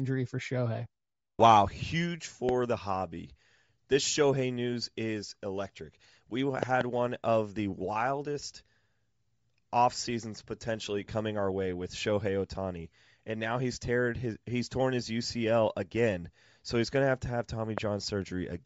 injury for Shohei? Wow, huge for the hobby. This Shohei news is electric. We had one of the wildest off seasons potentially coming our way with Shohei Ohtani. And now he's teared his he's torn his UCL again. So he's going to have to have Tommy John surgery